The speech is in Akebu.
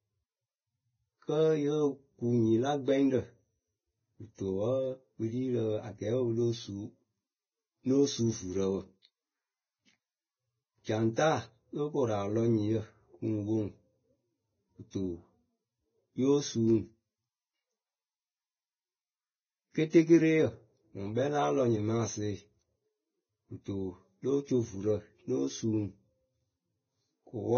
Kǝ́ yóo kuŋ nyɩɩ la gbɛŋɖǝ, kɨto wǝ́ pɨ ri rɨ akɛɛpǝ pɨ lóo suu, nóo suu vurǝ wǝ. Jaŋtaa lóo koru alɔ nyiyǝ kɨ ŋ wo ŋwu., Kɨto yóo suu ŋwɨ. Ketekɨreyǝ ŋwɨ ŋkpɛ láa lɔ nyɩmaasɩɩ Kɨto lóo co vurǝ lóo suu ŋwu, kɨpɔɔkǝ